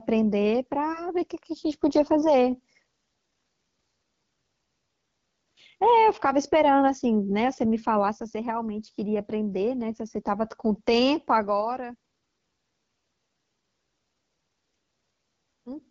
aprender pra ver o que que a gente podia fazer. É, eu ficava esperando, assim, né, você me falar se você realmente queria aprender, né, se você tava com tempo agora.